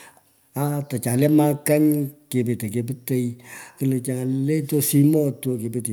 Aaata cha le makany, kepetei kepotoi, kolo cha le tosimotwo kepetei